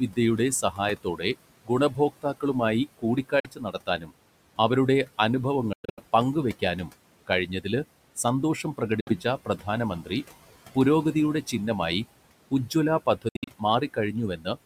സഹായത്തോടെ ഗുണഭോക്താക്കളുമായി കൂടിക്കാഴ്ച നടത്താനും അവരുടെ അനുഭവങ്ങള് പങ്ക് വയ്ക്കാനും കഴിഞ്ഞതില് സന്തോഷം പ്രകടിപ്പിച്ച പ്രധാനമന്ത്രി, പുരോഗതിയുടെ ചിഹ്നമായി ഉജ്ജ്വല പദ്ധതി മാറിക്കഴിഞ്ഞുവെന്ന്